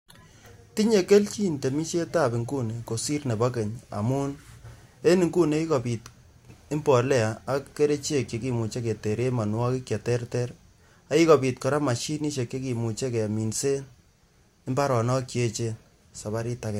Tinye kelchin temisietab inguni kosir nebo keny amun en inguni kokikobit imbolea ak kerichek che kimuche keteren mianwokik cheterter ak kikobit kora" mashinishek" chekimuche keminsen mbaronok che echen sabarit